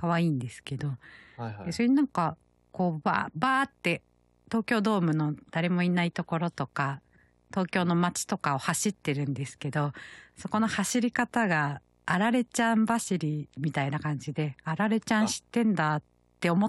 可愛、はいはい、いいんですけど、はいはい、それになんかこうバーバーって東京ドームの誰もいないところとか東京の街とかを走ってるんですけどそこの走り方があられちゃん走りみたいな感じであられちゃん知ってんだって思